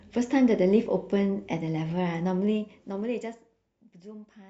first time that the lift open at that level ah normally normally just zoom pass